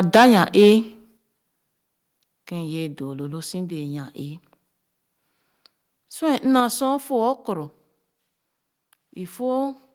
daa yam-ee doo iye doolo loo si dee yan-ee sor é ina sor fo okoro i fo